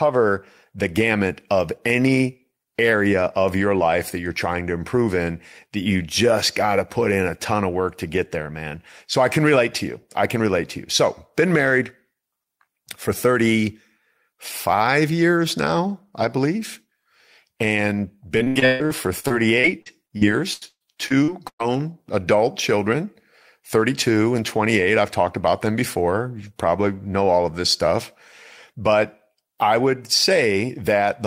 cover the gamut of any area of your life that you're trying to improve in that you just got to put in a ton of work to get there, man. So I can relate to you. I can relate to you. So, been married for 35 years now, I believe, and been together for 38 years, two grown adult children. 32 and 28. I've talked about them before. You probably know all of this stuff. But I would say that the